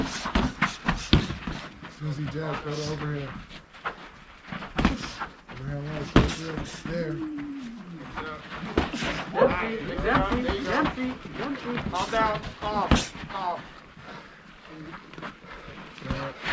soon go to overhead. Overhead left, there. There. Empty, empty, empty, Calm down, calm, calm.